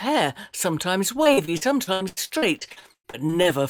hair, sometimes wavy, sometimes straight, but never